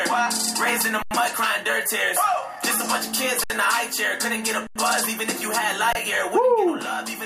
What? Raised in the mud, crying dirt tears. Whoa bunch of kids in the high chair. Couldn't get a buzz even if you had light hair. Wouldn't Woo. get no love even